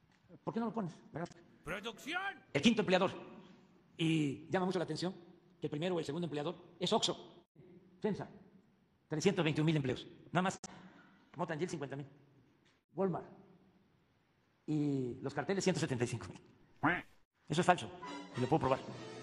¿Por qué no lo pones? Producción. El quinto empleador. Y llama mucho la atención que el primero o el segundo empleador es Oxo. Pensa, 321 mil empleos. Nada más. Motangel, 50 mil. Walmart. Y los carteles, 175 mil. Eso es falso. Y lo puedo probar.